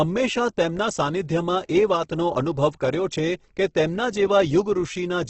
હંમેશા તેમના સાનિધ્યમાં એ વાતનો અનુભવ કર્યો છે કે તેમના જેવા યુગઋષિના